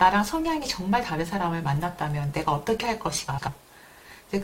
나랑 성향이 정말 다른 사람을 만났다면 내가 어떻게 할 것인가? 이제